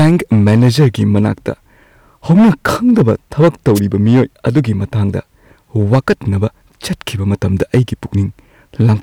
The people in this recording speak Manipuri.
ꯕꯦꯡꯛ ꯃꯦꯅꯦꯖꯔꯒꯤ ꯃꯅꯥꯛꯇ ꯍꯧꯅꯈꯪꯗꯕ ꯊꯕꯛ ꯇꯧꯔꯤꯕ ꯃꯤꯑꯣꯏ ꯑꯗꯨꯒꯤ ꯃꯇꯥꯡꯗ ꯋꯥꯀꯠꯅꯕ ꯆꯠꯈꯤꯕ ꯃꯇꯝꯗ ꯑꯩꯒꯤ ꯄꯨꯛꯅꯤꯡ